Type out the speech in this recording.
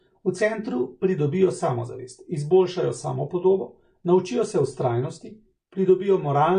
V Centru pridobijo samozavest, izboljšajo samopodobo, naučijo se vztrajnosti, pridobijo moralna